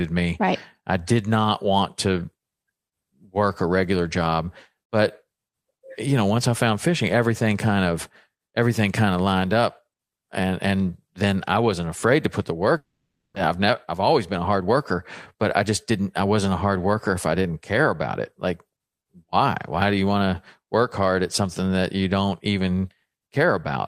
me. Right. I did not want to work a regular job, but you know, once I found fishing, everything kind of everything kind of lined up, and and then I wasn't afraid to put the work I've never I've always been a hard worker, but I just didn't. I wasn't a hard worker if I didn't care about it. Like, why? Why do you want to work hard at something that you don't even care about?